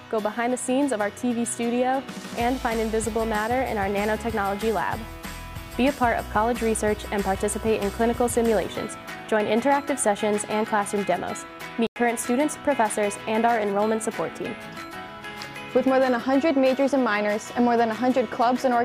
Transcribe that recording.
go behind the scenes of our TV studio, and find invisible matter in our nanotechnology lab. Be a part of college research and participate in clinical simulations. Join interactive sessions and classroom demos. Meet current students, professors, and our enrollment support team. With more than 100 majors and minors and more than 100 clubs and